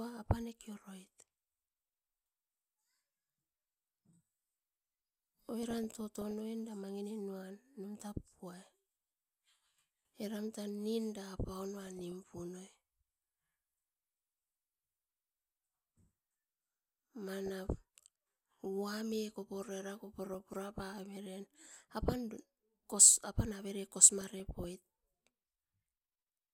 apanekeuroit oiran totom oinda mangininuan nimtapuai eram tan ninda apaunuan nimpunoi, manap wuame koporio koporopurapamem apan averen kosimarepoit